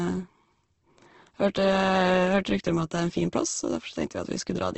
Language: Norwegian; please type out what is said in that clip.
hørte Hørt rykter om at det er en fin plass, så derfor så tenkte vi at vi skulle dra